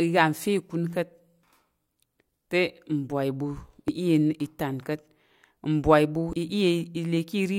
iga nfe ikun ka̱t te mbwai ɓu i iya i le ki